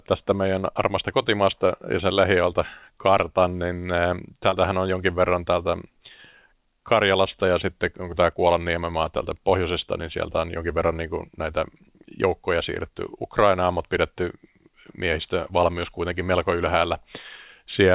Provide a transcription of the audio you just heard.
tästä meidän armasta kotimaasta ja sen lähiolta kartan, niin täältähän on jonkin verran täältä Karjalasta ja sitten onko tämä Kuolan niememaa täältä pohjoisesta, niin sieltä on jonkin verran niin kuin näitä joukkoja siirretty Ukrainaan, mutta pidetty miehistö valmius kuitenkin melko ylhäällä siellä,